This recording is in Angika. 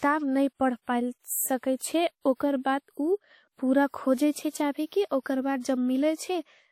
किताब नहीं। पढ़पाईच्छे उकर बात उ पूरा खोजेच्छे चाभी की। उकर बात जब मिलेच्छे